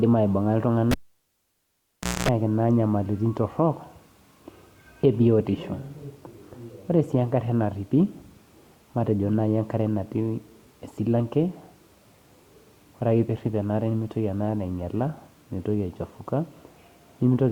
aibung' a iltung'ana, neyaki naa inyamaliritin torok e biotisho, ore sii enkare naripi, matejo naaji enkare esilamke, ore ake pee irip enaare, nemeitoki enaare ainyala, meitoki aichafuka, nemeitoki